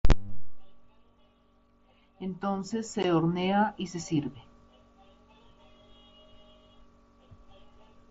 Entonces se hornea y se sirve.